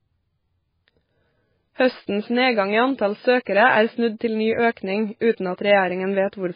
Høstens nedgang i antall søkere er snudd til ny økning , uten at regjeringen vet